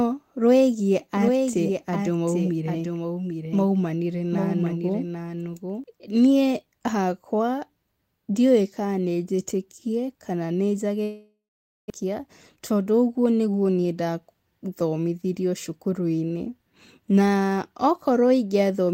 rwĩgiĩ atĩ andũ maumire, maumanire na nũgũ, niĩ hakwa, ndiũwĩ ka nĩ njĩtĩkie, kana nĩnjage gwĩtĩkia, tondũ ũguo nĩguo niĩ ndathomithirio cukuru-inĩ, na akorwo